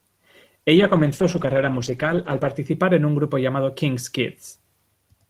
Ella comenzó su carrera musical al participar en un grupo llamado King's Kids.